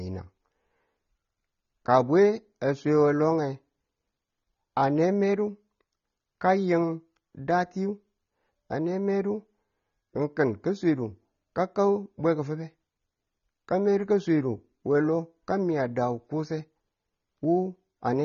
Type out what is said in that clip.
yi̱nang. ka bwe a swe a lo nge, a ne medu ka yin da tiyu a ne me du ng kɪn ka swedu ka ka bwe wu ki̱fibe ka medu ka swedu a lo ka miya da wu kuse wu a ne